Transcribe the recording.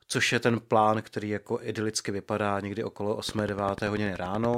což je ten plán, který jako idylicky vypadá někdy okolo 8. 9. hodiny ráno,